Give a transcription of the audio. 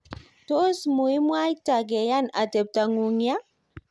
tos muimwaita keyan atebto ng'ung' ya?